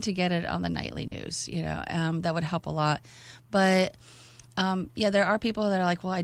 to get it on the nightly news you know um, that would help a lot but um, yeah there are people that are like well I